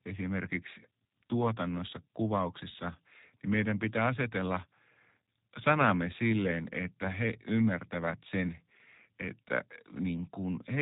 esimerkiksi tuotannossa, kuvauksissa, niin meidän pitää asetella sanamme silleen, että he ymmärtävät sen, että niin kuin